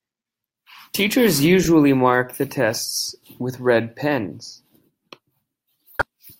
Teachers usually mark the tests with red pens.